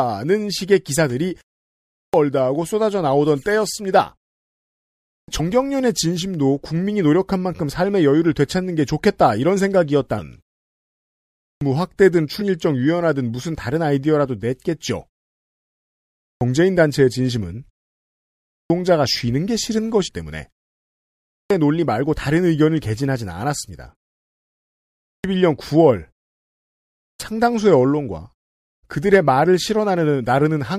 식의 기사들이 멀다 하고 쏟아져 나오던 때였습니다. 정경련의 진심도 국민이 노력한 만큼 삶의 여유를 되찾는 게 좋겠다 이런 생각이었다면 근무 확대든 출근 일정 유연화든 무슨 다른 아이디어라도 냈겠죠. 경제인 단체의 진심은 노동자가 쉬는 게 싫은 것이었기 때문에 논리 말고 다른 의견을 개진하진 않았습니다. 2021년 9월 상당수의 언론과 그들의 말을 실어 나르는, 나르는